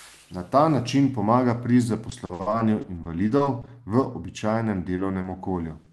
Na ta način pomaga pri zaposlovanju invalidov v običajnem delovnem okolju.